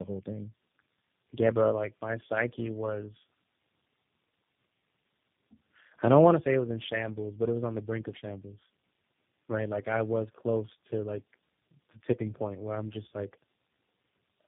whole thing? yeah, bro, like my psyche was I don't want to say it was in shambles, but it was on the brink of shambles. Right? Like I was close to like the tipping point where I'm just like